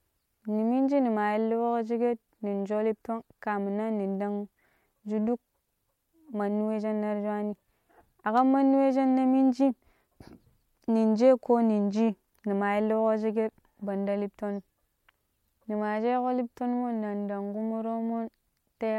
mimmin shai ni ma ilikko ka sheƙƙet nin shoo lipton kamin nan nin dan yi duk mani wai shanna ta shuwani akam mandi we shinna minji nin chi ko nin shaim nima ilikƙo ka shekek banda liptom nima cheƙo liptonmo nin dan kuma toomoni ta ya